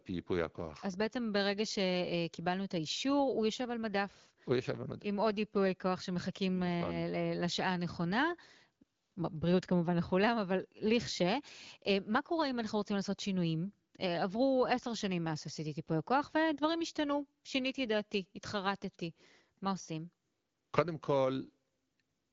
פי ייפוי הכוח. אז בעצם ברגע שקיבלנו את האישור, הוא יושב על מדף. הוא יושב על מדף. עם עוד ייפוי כוח שמחכים אה, נכון. לשעה הנכונה. בריאות כמובן לכולם, אבל לכש. אה, מה קורה אם אנחנו רוצים לעשות שינויים? עברו עשר שנים מאז שעשיתי טיפוי הכוח, ודברים השתנו. שיניתי דעתי, התחרטתי. מה עושים? קודם כל,